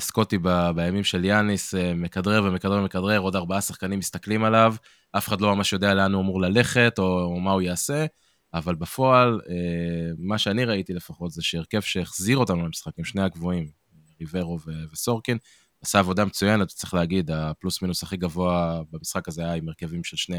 סקוטי ב, בימים של יאניס, מכדרר ומכדרר ומכדרר, עוד ארבעה שחקנים מסתכלים עליו, אף אחד לא ממש יודע לאן הוא אמור ללכת או, או מה הוא יעשה. אבל בפועל, אה, מה שאני ראיתי לפחות זה שהרכב שהחזיר אותנו למשחק עם שני הגבוהים, ריברו וסורקין, עשה עבודה מצוינת, צריך להגיד, הפלוס מינוס הכי גבוה במשחק הזה היה עם הרכבים של שניהם